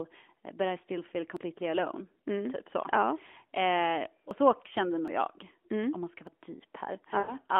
Eh, but I still feel completely alone. Mm. Typ så. Ja. Eh, och så kände nog jag, mm. om man ska vara deep här. Ja.